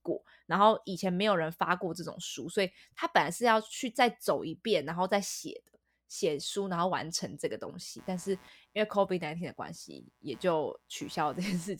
过，然后以前没有人发过这种书，所以他本来是要去再走一遍，然后再写的。写书，然后完成这个东西，但是因为 COVID nineteen 的关系，也就取消这件事